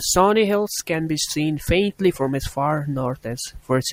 Shawnee Hills can be seen faintly from as far north as